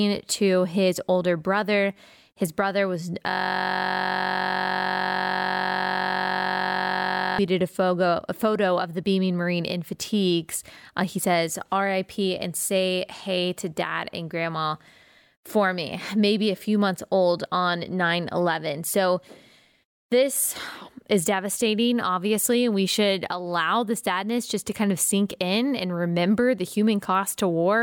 to his older brother. His brother was uh, tweeted a photo a photo of the beaming marine in fatigues. Uh, he says R.I.P. and say hey to dad and grandma for me. Maybe a few months old on 9/11. So this is devastating, obviously, and we should allow the sadness just to kind of sink in and remember the human cost to war.